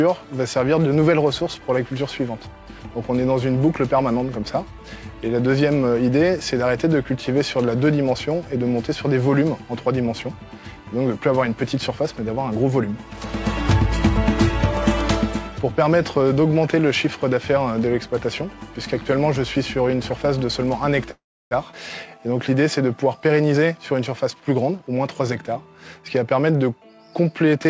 va servir de nouvelles ressources pour la culture suivante. Donc on est dans une boucle permanente comme ça. Et la deuxième euh, idée, c'est d'arrêter de cultiver sur de la deux dimensions et de monter sur des volumes en trois dimensions. Donc de ne plus avoir une petite surface mais d'avoir un gros volume pour permettre euh, d'augmenter le chiffre d'affaires euh, de l'exploitation, puisqu'actuellement je suis sur une surface de seulement 1 hectare. Et donc l'idée c'est de pouvoir pérenniser sur une surface plus grande, au moins 3 hectares, ce qui va permettre de compléter